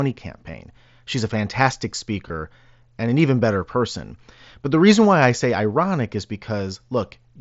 campaign. She's a fantastic speaker and an even better person. But the reason why I say ironic is because, look,